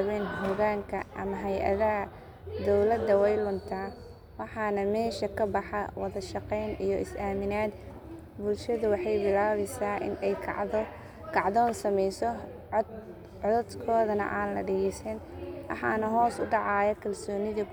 qabeen hoggaanka ama hay’adaha dowladda way luntaa. Waxaana meesha ka baxa wada shaqeyn iyo is aaminaad. Bulshadu waxay bilaabaysaa in ay kacdoon sameyso, codkoodana aan la dhegeysan. Waxaa hoos u dhacaya kalsoonida